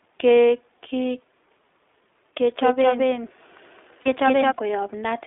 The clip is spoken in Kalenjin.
kee um kechoben koyoob